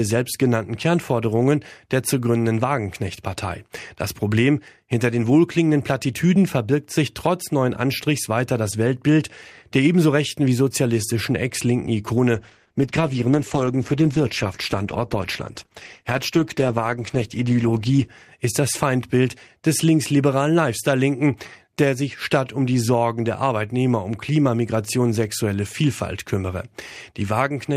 selbstgenannten Kernforderungen der zu gründenden Wagenknecht-Partei? Das Problem, hinter den wohlklingenden Plattitüden verbirgt sich trotz neuen Anstrichs weiter das Weltbild der ebenso rechten wie sozialistischen Ex-linken Ikone mit gravierenden Folgen für den Wirtschaftsstandort Deutschland. Herzstück der Wagenknecht-Ideologie ist das Feindbild des linksliberalen Lifestyle-Linken, der sich statt um die Sorgen der Arbeitnehmer um Klimamigration sexuelle Vielfalt kümmere. Die